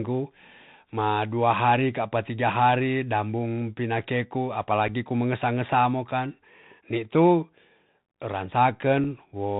ma dua hari kapa da tiga hari dambung pinakeku apalagi ku mengesa ngesa mo kan ni tu ransaken wo